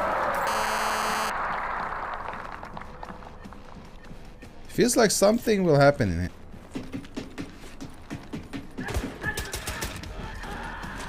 Feels like something will happen in it.